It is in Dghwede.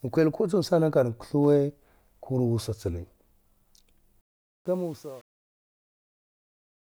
sana kan kthuwe kul wusa chane, gam wusa nga